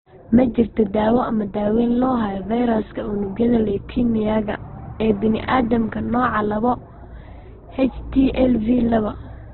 Ma jirto daawo ama daaweyn loo hayo fayraska unugyada leukemia-ga ee bini'aadamka, nooca labo (HTLV laba).